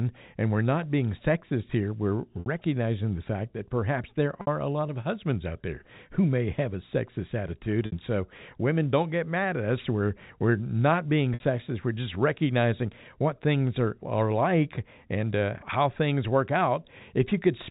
And we're not being sexist here. We're recognizing the fact that perhaps there are a lot of husbands out there who may have a sexist attitude. And so, women, don't get mad at us. We're, we're not being sexist. We're just recognizing what things are, are like and uh, how things work out. If you could